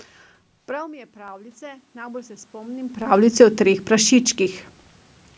Bral mi je pravljice, najbolj se spomnim pravljice o treh prašičkih.